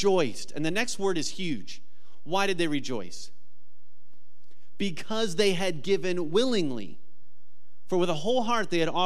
rejoiced. And the next word is huge. Why did they rejoice? Because they had given willingly. For with a whole heart they had